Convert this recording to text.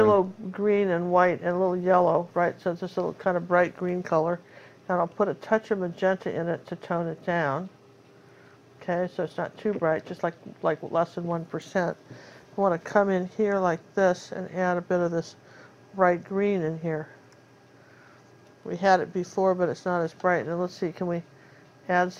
phthalo green and white and a little yellow, right? So it's just a little kind of bright green color, and I'll put a touch of magenta in it to tone it down. Okay, so it's not too bright, just like like less than one percent. I want to come in here like this and add a bit of this bright green in here. We had it before, but it's not as bright. Now let's see, can we add